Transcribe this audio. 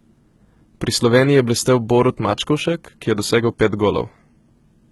Pri Sloveniji je blestel Borut Mačkovšek, ki je dosegel pet golov.